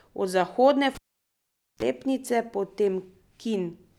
Od Zahodne Oklepnice Potemkin.